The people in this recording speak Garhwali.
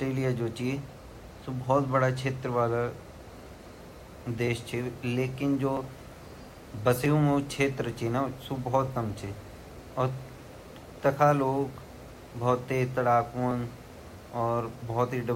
ऑस्ट्रलिअ बारे मा हमते यू पता ची की उ थोड़ा सा सूखु इलाका ची ठण्डु इलाका छिन अर वख कंगारू भोत पाया जांदा क्युकी हमते बचपन पे पड़ायु की कंगारू मतलब ऑस्ट्रेलिआ अर वखा जो क्रिकेटर जु छिन